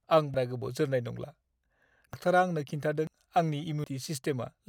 आं बारा गोबाव जोरनाय नंला। डाक्टारा आंनो खिन्थादों आंनि इमिउनिटि सिस्टेमआ